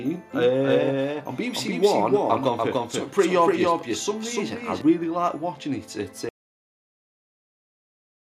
Uh, on BBC One, I've gone for something pretty obvious, but for some reason, I really like watching it. It's